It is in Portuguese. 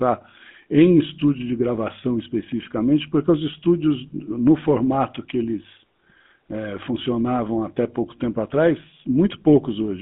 em estúdio de gravação especificamente, porque os estúdios, no formato que eles é, funcionavam até pouco tempo atrás, muito poucos hoje.